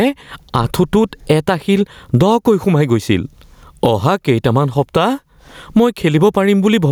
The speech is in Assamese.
আঁঠুটোত এটা শিল দকৈ সোমাই গৈছিল। অহা কেইটামান সপ্তাহ মই খেলিব পাৰিম বুলি